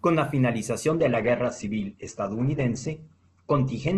Con la finalización de la Guerra Civil Estadounidense contingentes